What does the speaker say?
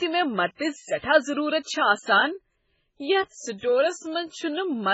تِہ مےٚ مدتٕچ سیٹھاہ ضرورت چھ آسان یتھ سٹورس منٛز چُھنہٕ